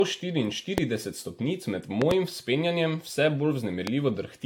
štiriinštirideset stopnic med mojim vzpenjanjem vse bolj vznemirljivo drhti.